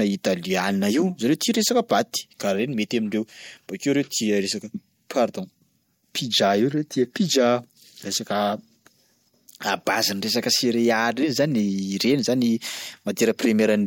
italiana io zareo tia resaka paty, karaha reny mety amindreo, bakeo reo tia resaka pardon, pizza io reo tia pizza, resaka à basen'ny resaka céréales reny zany e, ireny izany matière première